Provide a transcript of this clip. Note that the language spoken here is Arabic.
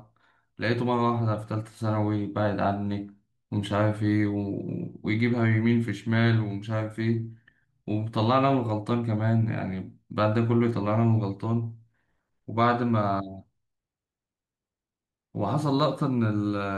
لقيته مرة واحدة في تالتة ثانوي بعد عني ومش عارف إيه و... ويجيبها يمين في شمال ومش عارف إيه وطلعنا من غلطان كمان يعني بعد ده كله يطلعنا من غلطان وبعد ما وحصل لقطة إن ال